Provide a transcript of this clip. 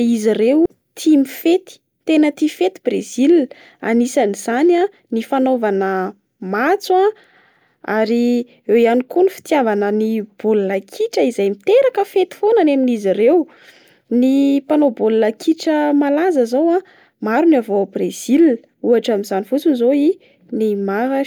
izy ireo tia mifety. Tena tia fety Brésil anisan'izany ny fanaovana matso. Ary eo ihany koa ny fitiavana ny baolina kitra izay miteraka fety foana any amin'izy ireo. Ny mpanao baolina kitra malaza zao a, maro no avy ao Brésil, ohatra amin'izany fotsiny zao a i Neymar